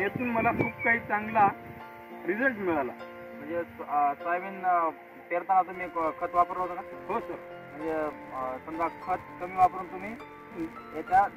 यातून मला खूप काही चांगला रिझल्ट मिळाला म्हणजे सोयाबीन पेरताना तुम्ही खत वापरलं होतं का हो सर म्हणजे समजा खत कमी वापरून तुम्ही याच्या